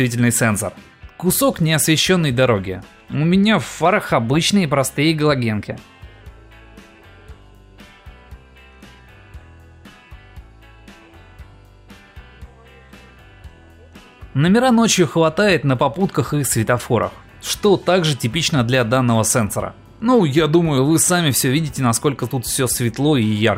сенсор. Кусок неосвещенной дороги. У меня в фарах обычные простые галогенки. Номера ночью хватает на попутках и светофорах, что также типично для данного сенсора. Ну, я думаю, вы сами все видите, насколько тут все светло и ярко.